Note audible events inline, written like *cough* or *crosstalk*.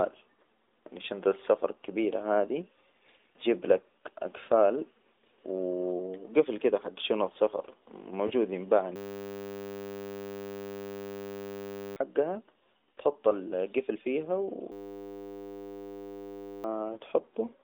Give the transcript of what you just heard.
يعني شنطة السفر الكبيرة هذى جبلك أجفال *hesitation* جفل كده حج شنط السفر، موجود ينباع عند حجها تحط الجفل فيها ويكون ما تحطه.